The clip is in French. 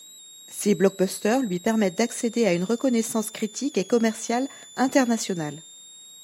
Ces blockbusters lui permettent d'accéder à une reconnaissance critique et commerciale internationale.